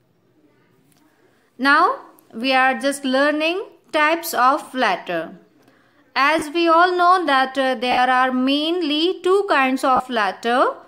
Now we are just learning types of letter. As we all know that uh, there are mainly two kinds of letter.